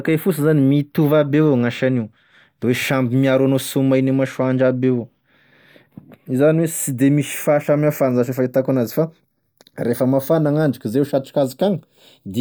zakay fosiny zany mitovy aby avao gn'asan'io, de oe samby miaro anao sy ho main'ny masoandro aby avao, zany oe sy de misy fahasamihafagny zasy e fahitako anazy fa refa mafana gn'andro ka zay satroky azok'agny, da